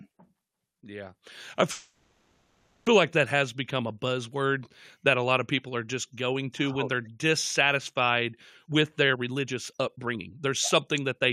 Yeah. I feel like that has become a buzzword that a lot of people are just going to when oh, they're dissatisfied with their religious upbringing. There's something that they